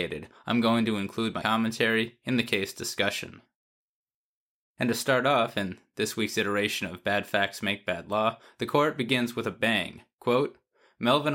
I'm going to include my commentary in the case discussion. And to start off, in this week's iteration of Bad Facts Make Bad Law, the court begins with a bang. Quote, Melvin